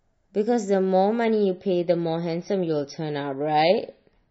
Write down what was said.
because the more money you pay the more handsome you will turn out right